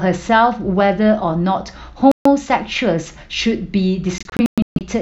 herself whether or not homosexuals should be discriminated